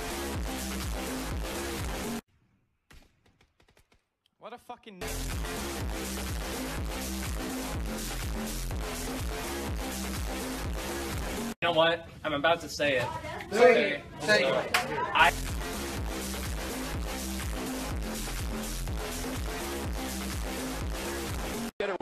What a fucking... You know what? I'm about to say it. Three, say it. I. Get it